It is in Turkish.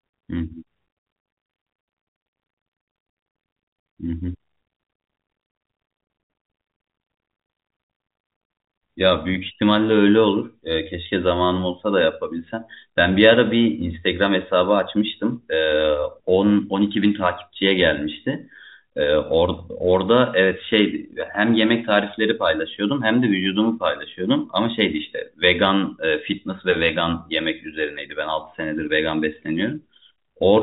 Hı hı, hı hı. Ya büyük ihtimalle öyle olur. Ee, keşke zamanım olsa da yapabilsem. Ben bir ara bir Instagram hesabı açmıştım. Ee, 10 12 bin takipçiye gelmişti. Ee, or- orada evet şey hem yemek tarifleri paylaşıyordum hem de vücudumu paylaşıyordum. Ama şeydi işte vegan e, fitness ve vegan yemek üzerineydi. Ben 6 senedir vegan besleniyorum.